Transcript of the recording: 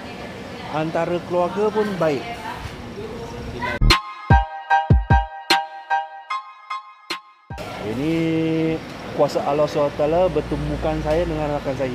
antara keluarga pun baik. Ini kuasa Allah SWT bertemukan saya dengan rakan saya.